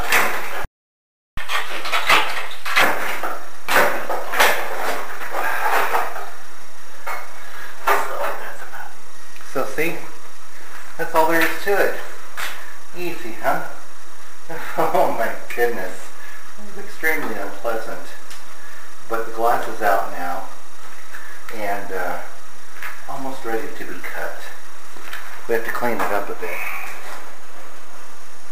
almost ready to be cut. We have to clean it up a bit.